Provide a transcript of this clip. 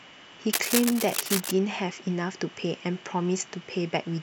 he claimed that he didn't have enough to pay and promised to pay back within